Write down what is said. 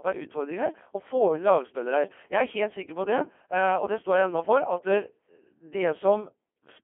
utfordringer, og få inn lagspillere her. Jeg er helt sikker på det, eh, og det står jeg ennå for, at det som